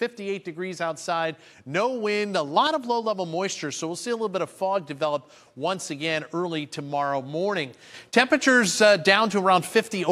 58 degrees outside, no wind, a lot of low level moisture. So we'll see a little bit of fog develop once again early tomorrow morning. Temperatures uh, down to around 50